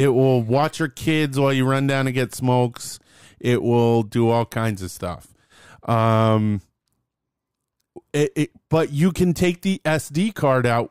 it will watch your kids while you run down and get smokes. It will do all kinds of stuff. Um, it, it, but you can take the SD card out